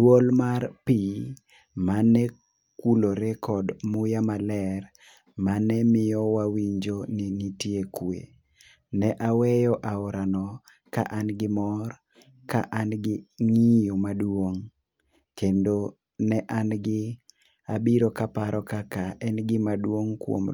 Duol mar pi ma ne kulore kod muya ma ler ma ne nmiyo wawinjo ni nitie kwe. Ne aweyo aora ka an gimor ka an gi ng'iyo maduong' kendo ne an abiro ka aparo kaka en gi maduong' kuom